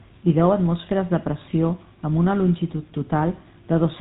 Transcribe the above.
i deu atmosferes de pressió amb una longitud total de